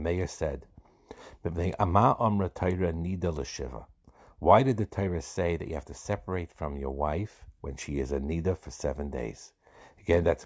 Rameir said, Ama Amra Taira Nida L'Shiva. Why did the Torah say that you have to separate from your wife when she is a Nida for seven days? Again, that's